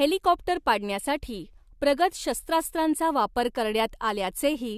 helicopter पाडण्यासाठी प्रगत शस्त्रास्त्रांचा वापर करण्यात आल्याचेही